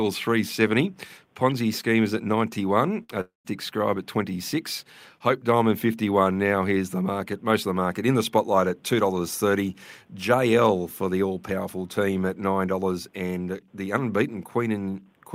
three seventy. Ponzi scheme is at ninety one. Artistic scribe at twenty six. Hope Diamond fifty one. Now here's the market. Most of the market in the spotlight at two dollars thirty. JL for the all powerful team at nine dollars, and the unbeaten Queen in Queen